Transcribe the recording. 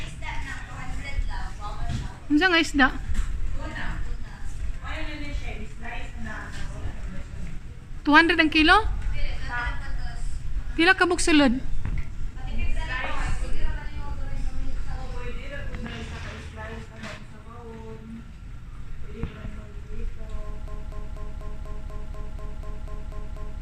Ano siya nga isda? Two hundred ang kilo? Pila ka buksulod?